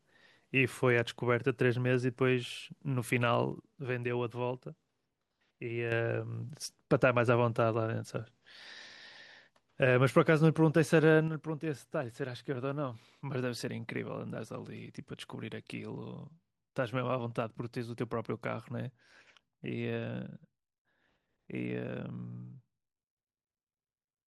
e foi à descoberta três meses e depois no final vendeu-a de volta e hum, s- para estar mais à vontade lá dentro, eh, mas por acaso não lhe perguntei se era, não lhe perguntei esse detalhe, se era à esquerda ou não. Mas deve ser incrível andares ali, tipo, a descobrir aquilo. Estás mesmo à vontade porque tens o teu próprio carro, né? E, eh, e eh,